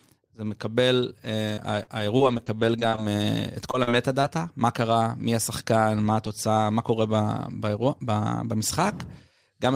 זה מקבל, אה, האירוע מקבל גם אה, את כל המטה דאטה, מה קרה, מי השחקן, מה התוצאה, מה קורה ב, באירוע, ב, במשחק, גם